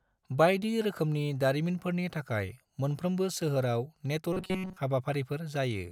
बायदि रोखोमनि दारिमिनफोरनि थाखाय मोनफ्रोमबो सोहोराव नेटवर्किं हाबाफारिफोर जायो।